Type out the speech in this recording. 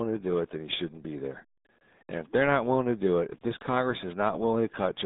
willing to do it, then you shouldn't be there. And if they're not willing to do it, if this Congress is not willing to cut Joe